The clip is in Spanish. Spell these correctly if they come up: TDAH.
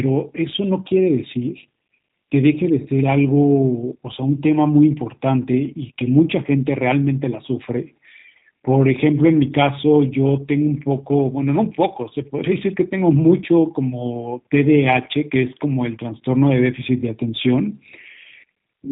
pero eso no quiere decir que deje de ser algo, o sea, un tema muy importante y que mucha gente realmente la sufre. Por ejemplo, en mi caso, yo tengo un poco, bueno, no un poco, se podría decir que tengo mucho como TDAH, que es como el trastorno de déficit de atención.